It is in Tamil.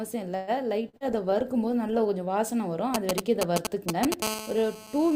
அவசியம் இல்லை லைட்டாக அதை வறுக்கும் போது நல்லா கொஞ்சம் வாசனை வரும் அது வரைக்கும் இதை வறுத்துக்குங்க ஒரு டூ மினிட்ஸ்